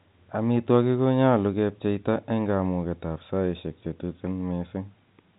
Amitwogik konyolu kepcheita en kamugeet ab saisiek che tuten missing.